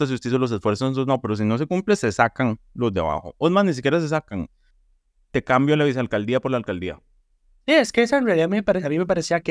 si usted hizo los esfuerzos o no, pero si no se cumple, se sacan los de abajo. O más, ni siquiera se sacan. Te cambio la vicealcaldía por la alcaldía. Sí, es que esa en realidad a mí me parecía que